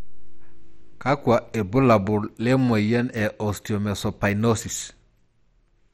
Kakwa ibulabul lemoyian e Osteomesopyknosis?